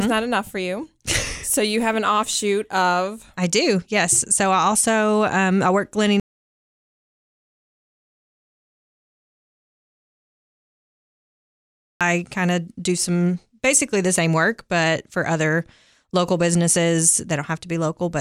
was not enough for you. so you have an offshoot of I do, yes. So I also um, I work Lenny and I kind of do some basically the same work, but for other local businesses. They don't have to be local, but